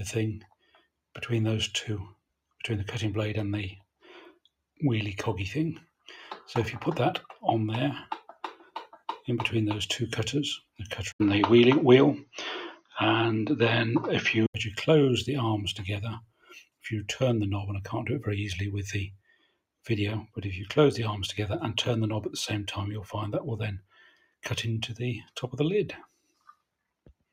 the thing between those two, between the cutting blade and the wheelie coggy thing. So if you put that on there, in between those two cutters, the cutter and the wheeling wheel, and then if you, as you close the arms together, if you turn the knob, and I can't do it very easily with the video, but if you close the arms together and turn the knob at the same time, you'll find that will then cut into the top of the lid.